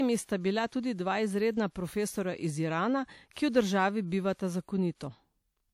sta bila tudi dva izredna profesorja iz Irana, ki v državi bivata zakonito.